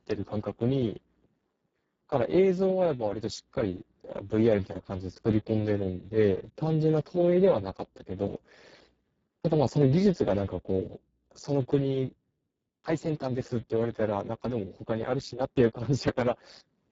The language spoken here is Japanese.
ってる感覚に、から映像はやっぱ割としっかりあ VR みたいな感じで作り込んでるんで、単純な投影ではなかったけど、ただまあその技術がなんかこう、その国最先端ですって言われたら、中でも他にあるしなっていう感じだから、